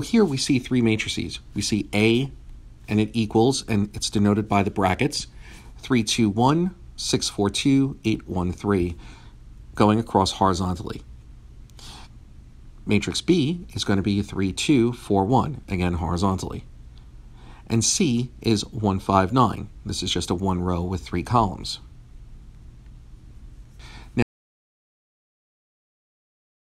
here we see three matrices. We see A, and it equals, and it's denoted by the brackets, 3, 2, 1, 6, 4, 2, 8, 1, 3, going across horizontally. Matrix B is going to be 3, 2, 4, 1, again horizontally and C is 159. This is just a one row with three columns. Now,